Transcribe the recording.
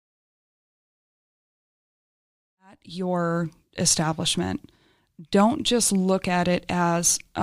applies for a position at your establishment, don't just look at it as,